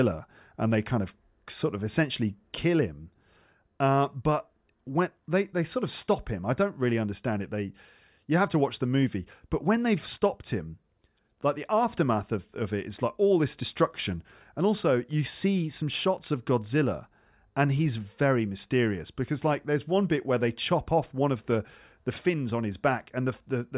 and they kind of sort of essentially kill him. Uh, but when they they sort of stop him. I don't really understand it. They you have to watch the movie, but when they've stopped him, like the aftermath of, of it is like all this destruction, and also you see some shots of Godzilla, and he's very mysterious because like there's one bit where they chop off one of the the fins on his back, and the the, the